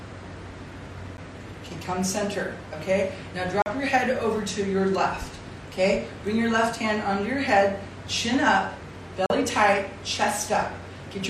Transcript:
Okay, come center, okay? Now drop your head over to your left, okay? Bring your left hand under your head, chin up, belly tight, chest up. Get